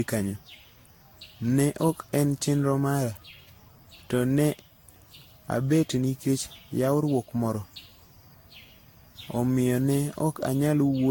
kanyo, ne ok en chenro mara, to ne abet nikech ywaruok moro, omiyo ne ok anyal